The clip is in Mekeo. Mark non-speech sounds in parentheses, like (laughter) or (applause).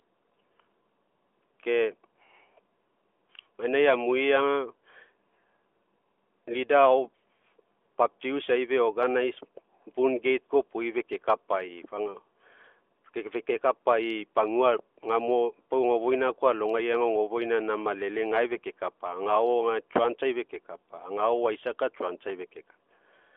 Ke gaina amui aga, lida ao, papiau isai fe (unintelligible) koa opoi fekekapai (hesitation) pau ogofoina koa alogaiga, ogofoina koa ga malele gae fekekapa, agao ga trans ai fekekapa agao oasiaka trans ai fekekapa,